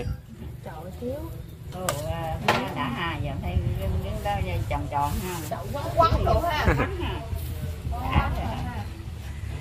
trời thiếu ừ, à, đã hà giờ thấy tròn tròn ha đậu quá quá đủ ha